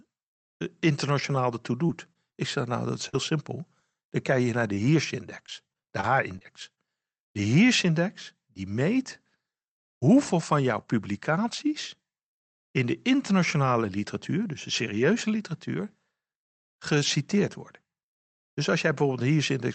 eh, internationaal ertoe doet? Ik zeg, nou dat is heel simpel. Dan kijk je naar de Hirsch-index, de H-index. De Hirsch-index die meet hoeveel van jouw publicaties in de internationale literatuur, dus de serieuze literatuur, geciteerd worden. Dus als jij bijvoorbeeld een Hirsch-index